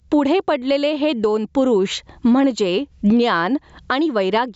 पुढ़े पडलेले हे दोन पुरुष म्हणजे ज्ञान आणि वैराग्य,